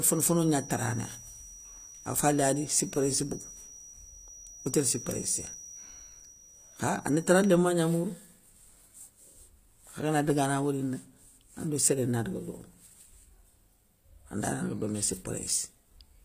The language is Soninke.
fane fane fano gna taranaya, a falé ari sipréssi bogou, otél sipréssi ya, kha anetaraléma gna mouroune, kha gana dagana worinda, ando séré na daga domé, anda nadaga dommé sipréssi.